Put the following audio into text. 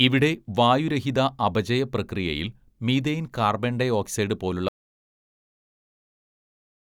ഇവിടെ വായുരഹിത അപചയ പ്രക്രിയയിൽ മീഥെയ്ൻ കാർബൺ ഡൈ ഓക്സൈഡ് പോലുള്ള